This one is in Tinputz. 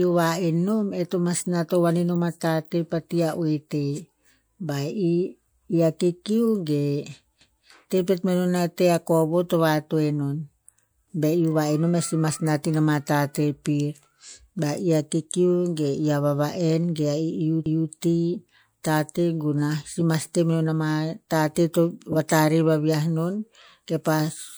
iu va'en nom e to mas nat vovoan inom a tate pa ti a oete. Ba e i, i a kikiu ge. Te pet menon a te a kovo to vatoe enon. Be iu va'en nom e si mas nat ina ma tate pir. Ba e i a kikiu ge, i a vava'en ge a i'iu ti. Tate gunah. Si mas te menon ama tate to vatare vaviah non, ke pah